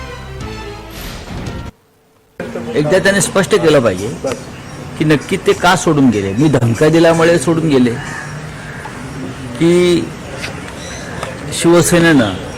एकदा त्यांनी स्पष्ट केलं पाहिजे की नक्की ते का सोडून गेले मी धमक्या दिल्यामुळे सोडून गेले की शिवसेनेनं